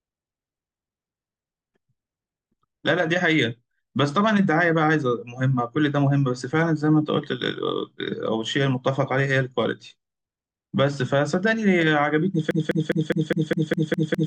لا لا دي حقيقة بس طبعا الدعاية بقى عايزة مهمة كل ده مهم بس فعلا زي ما انت قلت ال- ال- او الشيء المتفق عليه هي الكواليتي بس فصدقني عجبتني الفكرة